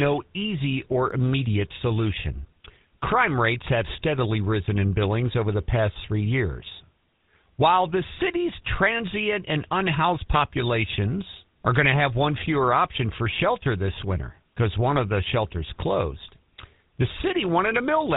no easy or immediate solution. Crime rates have steadily risen in Billings over the past three years. While the city's transient and unhoused populations are going to have one fewer option for shelter this winter because one of the shelters closed, the city wanted a mill